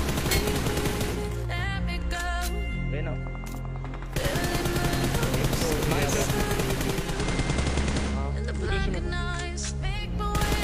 venom